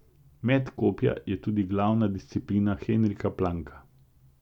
Met kopja je tudi glavna disciplina Henrika Planka.